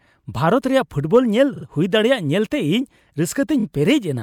ᱵᱷᱟᱨᱚᱛ ᱨᱮᱭᱟᱜ ᱯᱷᱩᱴᱵᱚᱞ ᱧᱮᱞ ᱦᱩᱭ ᱫᱟᱲᱮᱭᱟᱜ ᱧᱮᱞᱛᱮ ᱤᱧ ᱨᱟᱹᱥᱠᱟᱹᱛᱮᱧ ᱯᱮᱨᱮᱡ ᱞᱮᱱᱟ